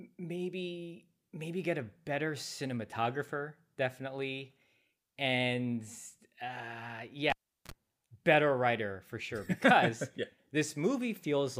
maybe maybe get a better cinematographer, definitely, and uh, yeah, better writer for sure. Because yeah. this movie feels